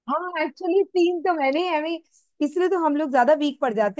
हाँ एक्चुअली तीन तो मैंने हमें इसलिए तो हम लोग ज्यादा वीक पड़ जाते